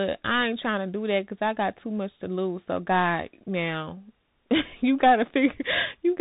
but I ain't trying to do that because I got too much to lose. So God, now you gotta figure, you